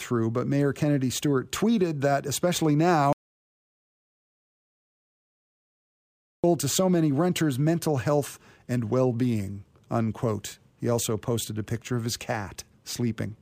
through, but Mayor Kennedy Stewart tweeted that especially now to so many renters' mental health and well being. Unquote. He also posted a picture of his cat sleeping.